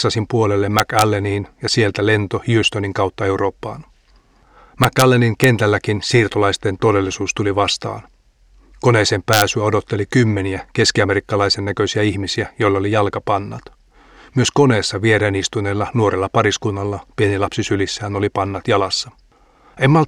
Teksasin puolelle McAlleniin ja sieltä lento Houstonin kautta Eurooppaan. McAllenin kentälläkin siirtolaisten todellisuus tuli vastaan. Koneeseen pääsy odotteli kymmeniä keskiamerikkalaisen näköisiä ihmisiä, joilla oli jalkapannat. Myös koneessa viereen istuneella nuorella pariskunnalla pieni lapsi sylissään oli pannat jalassa. En